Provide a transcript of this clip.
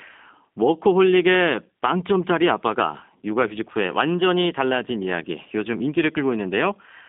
워커홀릭의 빵점짜리 아빠가 육아휴직 후에 완전히 달라진 이야기 요즘 인기를 끌고 있는데요.